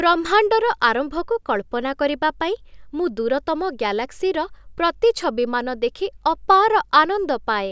ବ୍ରହ୍ମାଣ୍ଡର ଆରମ୍ଭକୁ କଳ୍ପନା କରିବା ପାଇଁ ମୁଁ ଦୂରତମ ଗ୍ୟାଲାକ୍ସିର ପ୍ରତିଛବିମାନ ଦେଖି ଅପାର ଆନନ୍ଦ ପାଏ